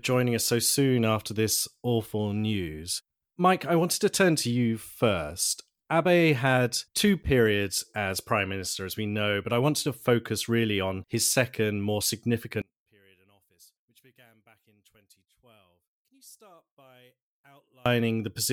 joining us so soon after this awful news. Mike, I wanted to turn to you first. Abe had two periods as prime minister, as we know, but I wanted to focus really on his second, more significant period in office, which began back in 2012. Can you start by outlining the